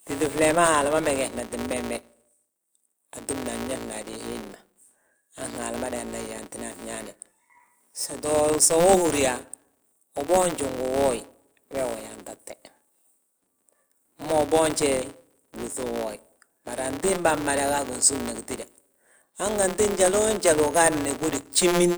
titi flee ma Haala megesnatin bembe, atúmna a mñefna adée hiindi ma. Han Haala ma dana yaantina a fñaane, soto so uhúri yaa, uboonje ngu uwooye, wee uyaantate. Mo uboonje, blúŧi uwooye, bari antimba mada gaa a ginsúmna gitida, hanganti njaloo njali agaadni gudi gjimin,